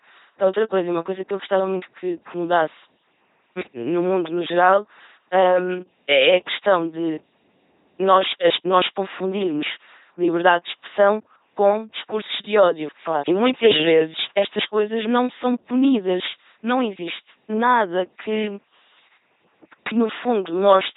A outra coisa, uma coisa que eu gostava muito que, que mudasse no mundo no geral, um, é, é a questão de nós, nós confundirmos liberdade de expressão com discursos de ódio. Claro, e muitas sim. vezes estas coisas não são punidas. Não existe nada que que no fundo mostre